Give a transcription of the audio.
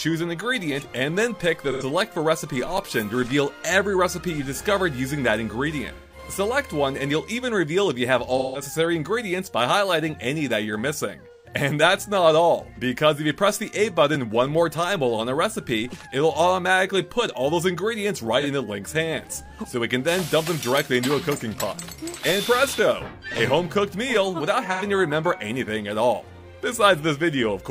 choose an ingredient and then pick the Select for Recipe option to reveal every recipe you discovered using that ingredient. Select one and you'll even reveal if you have all necessary ingredients by highlighting any that you're missing. And that's not all, because if you press the A button one more time while on a recipe, it'll automatically put all those ingredients right into Link's hands, so we can then dump them directly into a cooking pot. And presto! A home-cooked meal without having to remember anything at all. Besides this video, of